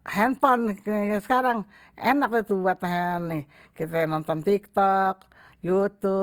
handphone sekarang enak tuh kite nonton tiktok, youtube,